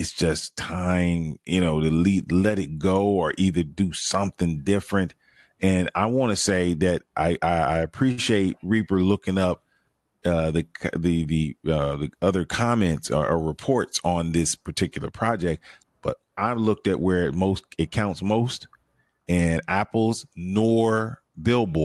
it's just time, you know, to lead, let it go or either do something different. And I want to say that I, I, I, appreciate Reaper looking up uh, the the the, uh, the other comments or, or, reports on this particular project, but I've looked at where it most it counts most, and Apple's nor Billboard